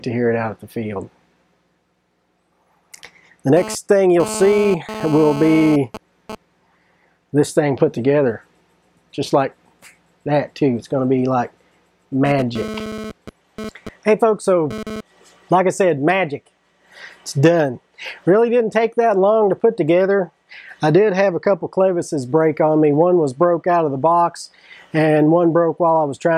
to hear it out at the field. The next thing you'll see will be this thing put together. Just like that too. It's going to be like magic. Hey folks, so like I said, magic. It's done. Really didn't take that long to put together. I did have a couple clevises break on me. One was broke out of the box and one broke while I was trying